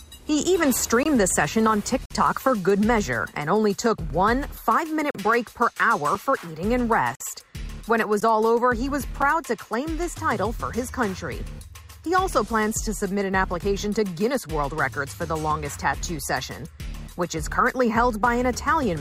He even streamed the session on TikTok for good measure and only took one five minute break per hour for eating and rest. When it was all over, he was proud to claim this title for his country. He also plans to submit an application to Guinness World Records for the longest tattoo session, which is currently held by an Italian